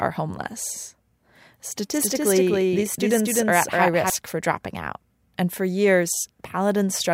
are homeless. Statistically, these students are at high risk for dropping out, and for years, Paladin